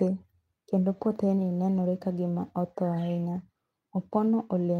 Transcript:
kendo puothe ni nenore ka gima othoo ahinya. Opono olemo